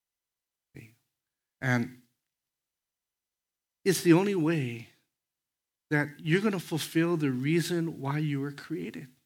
And it's the only way that you're going to fulfill the reason why you were created.